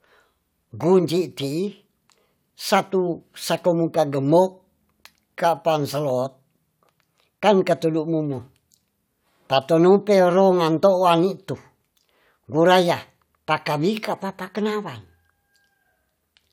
Go'ji ti'i satu sakoumuka gemok ka'pan selot kan ka'telo mumuk patonuperouman to wani'tu guraya paka'mikapaka nawang